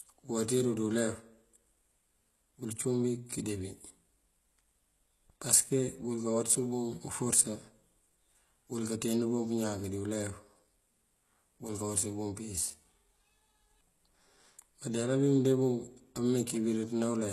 uwáaţi rul dí ulef wul cúun wí këdee bí pasëk wul kawáaţësu bun uforësa, wul kaţeendu bun pëñáak dí ulef, wul kawáaţësu bun pëyës. Bandeela bí mëndee bunk amëmee akirirëţ ná ulefu